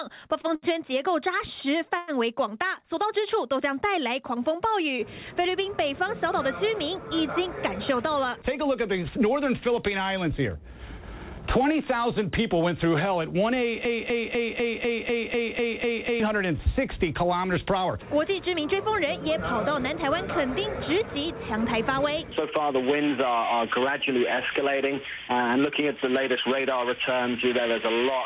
暴风圈结构扎实，范围广大，所到之处都将带来狂风暴雨。菲律宾北方小岛的居民已经感受到了。Take a look at the northern Philippine islands here. 20,000 people went through hell at 1 a.m. 360 kilometers per hour. So far, the winds are, are gradually escalating, uh, and looking at the latest radar returns, you know, there's a lot